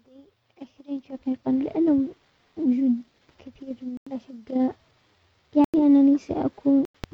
لدي عشرين شقيقا، لانه وجود كثير من الاشقاء يعني انني ساكون